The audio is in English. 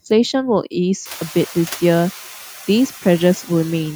inflation will ease a bit this year these pressures will remain